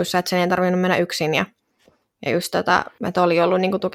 että sen ei tarvinnut mennä yksin ja ja just tota, että oli ollut niinku